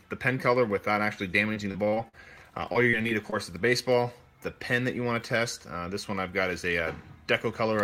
the pen color, without actually damaging the ball. Uh, all you're going to need, of course, is the baseball, the pen that you want to test. Uh, this one I've got is a, a Deco Color